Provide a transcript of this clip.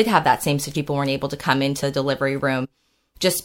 have that same situation people weren't able to come into the delivery room. Just